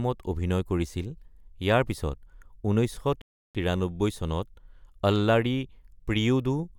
অভিনয় কৰিছিল। ইয়াৰ পিছত ১৯৯৩ চনত অল্লাৰি প্ৰিয়ুডু,